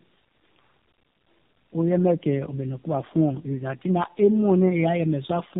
wo yɛmɛ̀ kɛ̀ wò ɓɛ̀nɛ̀ŋ kùwȧ fuɔɔ̀ŋ yèè zȧ tiŋ nȧŋ yaȧ e mɔ̀ɔ̀nɛɛ̀ŋ è yaȧ yɛ̀mɛ̀ sùȧ fuɔŋ